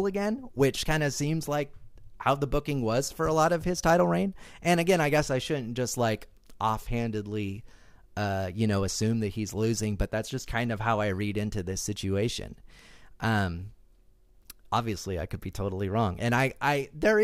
again, which kind of seems like how the booking was for a lot of his title reign. And again, I guess I shouldn't just like offhandedly, uh, you know, assume that he's losing, but that's just kind of how I read into this situation. Um, obviously, I could be totally wrong, and I, I, there